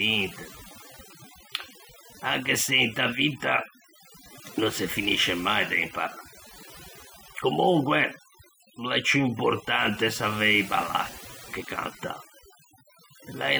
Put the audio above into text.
ninte, anche se inta vitta no se finisce mai de imparâ; comonque l'é ciù importante savei ballâ che cantâ, l'é